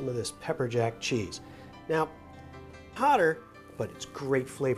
of this pepper jack cheese. Now, hotter, but it's great flavor.